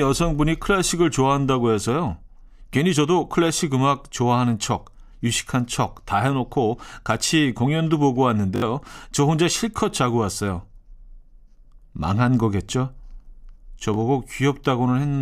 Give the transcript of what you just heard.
여성분이 클래식을 좋아한다고 해서요. 괜히 저도 클래식 음악 좋아하는 척, 유식한 척 다 해놓고 같이 공연도 보고 왔는데요. 저 혼자 실컷 자고 왔어요. 망한 거겠죠? 저보고 귀엽다고는